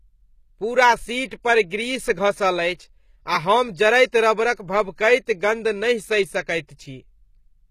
पूरा सीट पर ग्रीस घँसल अछि आ हम जरैत रबरक भभकैत गन्ध नहि सहि सकैत छी।